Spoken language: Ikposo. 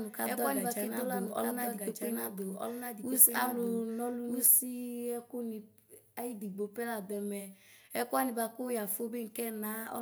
Ɛkuani bakedola nu kaduagadʒi anadu. Ɔlunadi kpekpe nafu. Uss aluu nɔlu nussii ɛkuni ayidigbopɛ laduɛmɛ. Ɛkuani buamu yafubu nkɛna,